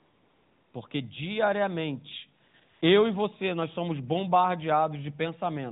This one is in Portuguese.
Porque diariamente eu e você, nós somos bombardeados de pensamentos